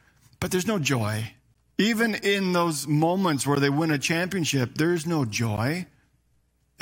But there's no joy. Even in those moments where they win a championship, there's no joy.